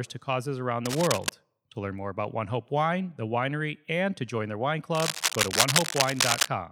causes around the world. To learn more about One Hope Wine, the winery, and to join their wine club, go to onehopewine.com.